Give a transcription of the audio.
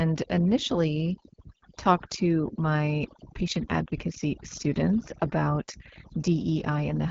initially talk to my patient advocacy students about DEI in the